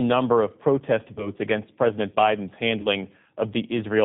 number of protest votes against President Biden's handling of the Israel